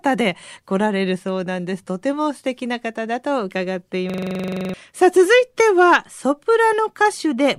で来られるそうなんです。とても素敵な方だと伺っていさあ続いては、ソプラノ歌手で